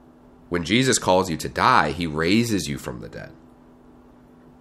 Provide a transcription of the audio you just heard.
when Jesus calls you to die, he raises you from the dead.